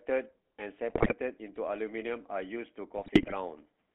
are separated into aluminium and used to coffee ground